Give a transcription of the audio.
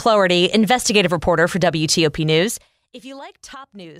Cloherty, investigative reporter for WTOP News. If you like top news